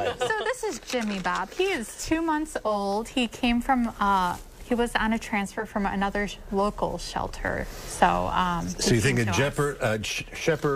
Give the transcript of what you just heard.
so this is Jimmy Bob. He is two months old. He came from... Uh, he was on a transfer from another local shelter. So, um, so you think a shepherd? uh, sh shepherd?